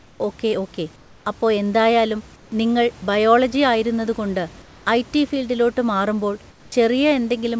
okay okay അപ്പൊ എന്തായാലും നിങ്ങൾ ബയോളജി ആയിരുന്നത് കൊണ്ട് ഐടി ഫീൾഡിലോട്ട് മാറുമ്പോൾ ചെറിയ എന്തെങ്കിലും